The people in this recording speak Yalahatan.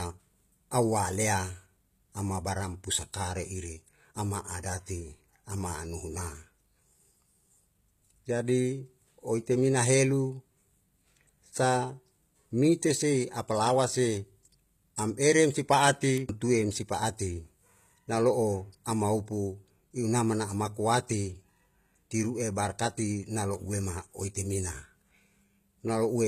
au ale'a ama barang pusaka re ire ama adati ama' nuhuna jadi oetemina helu sa mite sei apalawa se am erem sipa'ati mtue im sipaati na lo'o amaupu na mana' ama kuati tiru'e barkati na lo'ue maha oetemina, na o